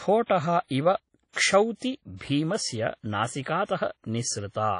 स्फोटः इव क्षौति भीमस्य नासिकातः निसृता।